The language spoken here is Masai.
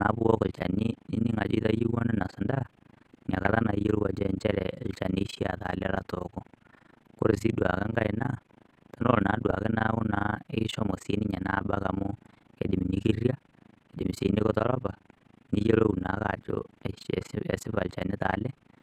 naa peiok olchani ninik ajo itayieua ninosi